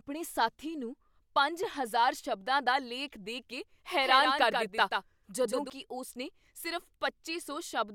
ਆਪਣੇ ਸਾਥੀ ਨੂੰ ਪੰਜ ਹਜ਼ਾਰ ਸ਼ਬਦਾਂ ਦਾ ਲੇਖ ਦੇ ਕੇ ਹੈਰਾਨ ਕਰ ਦਿੱਤਾ ਜਦੋਂ ਕੀ ਉਸਨੇ ਸਿਰਫ਼ ਪੱਚੀ ਸੌ ਸ਼ਬਦਾਂ